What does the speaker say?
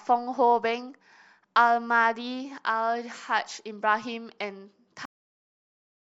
Fong Hoe Beng Almahdi Al Haj Ibrahim and Tan